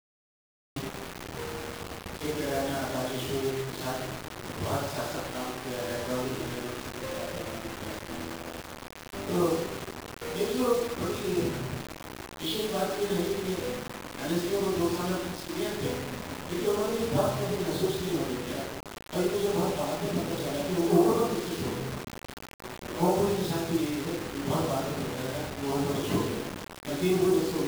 के के रैना के साथ बहुत साथ साथ काम किया है रवि है तो एक जो बड़ी विशेष बात ये रही कि एन एस को दो साल में सीनियर थे लेकिन उन्होंने ये बात कभी महसूस नहीं होने दिया और मुझे बहुत बाद में पता चला होमपुरी के साथ भी यही है तो बहुत बातें करता रहा कि तो वो बड़े छोटे हैं नसीब तो दस करोड़